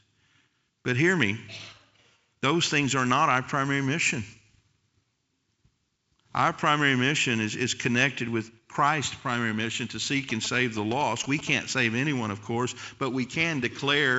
But hear me, those things are not our primary mission. Our primary mission is, is connected with Christ's primary mission to seek and save the lost. We can't save anyone, of course, but we can declare